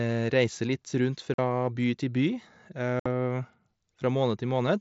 Reise litt rundt fra by til by, fra måned til måned.